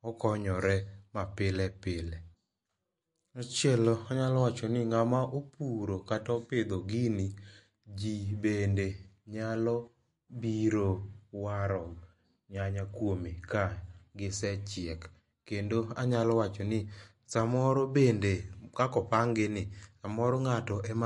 okonyore mapile pile machielo anyalo wacho ni ng'amopuro kato pidho gini jii bende nyalo biro waro nyanya kuome ka gisechiek. Kendo anya lo wacho ni samoro bende kakopang gi ni samoro ng'ato